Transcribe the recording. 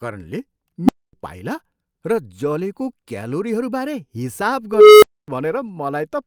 उपकरणले पाइला र जलेको क्यालोरीहरू बारे हिसाब भनेर मलाई त